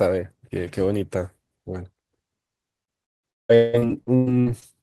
ve. Qué, qué bonita. Bueno. A ver, un, un,